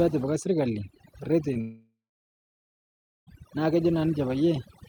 peetipika srkali reteni naa kejo naa ninche payie,